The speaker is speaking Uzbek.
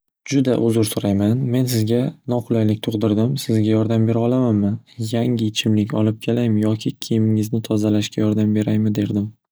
Juda uzr so'rayman man sizga noqulaylik tug'dirdim sizga yordam berolamanmi yangi ichimlik olib kelaymi yoki kiyimingizni tozalashga yordam beraymi derdim.